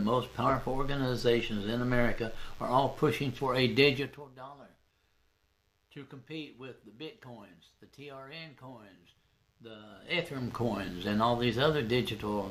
most powerful organizations in America are all pushing for a digital dollar to compete with the Bitcoins, the TRN coins, the Ethereum coins, and all these other digital